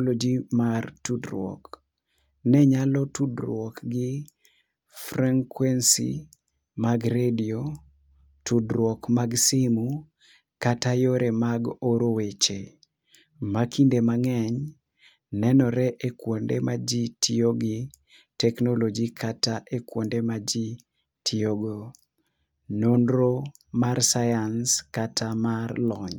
mae tudruok, ne nyalo tudruok gi freng'kwensi mag redio, tudruok mag simu kata yore mag oro weche. Ma kinde mang'eny nenore e kuonde ma ji tiyogi teknoloji kata e kuonde ma ji tiyogo. Nonro mar sayans kata mar lony: